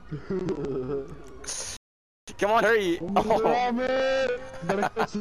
in, in, Come on, hurry! Oh, oh. man! the